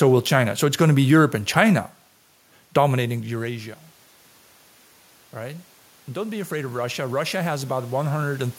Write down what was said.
so will China. So it's going to be Europe and China dominating Eurasia. Right? And don't be afraid of Russia. Russia has about 130